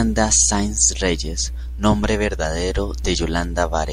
Sainz Reyes, nombre verdadero de Yolanda Varela.